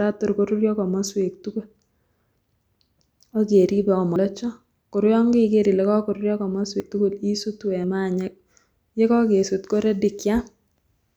tor korur komoswek tugul akeripe amolocho kor yongoiker ile korurio komoswek tugul isutu en maa any yekokesut koready kyam.